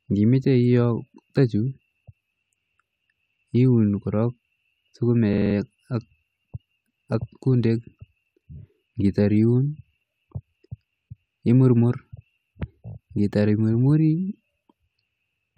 ng'imoche iyoo chuto chuu kiuni korok sukumek ak kundek ng'itar iuun imurmur, ng'itar imurmuri